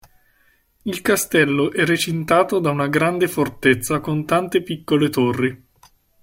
Il castello è recintato da una grande fortezza con tante piccole torri.